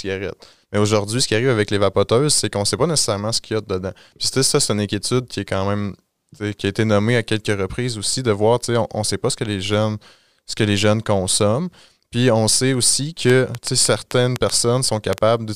cigarette. Mais aujourd'hui, ce qui arrive avec les vapoteuses, c'est qu'on ne sait pas nécessairement ce qu'il y a dedans. Puis, ça, c'est une inquiétude qui est quand même qui a été nommée à quelques reprises aussi, de voir, on ne sait pas ce que les jeunes consomment. Puis on sait aussi que certaines personnes sont capables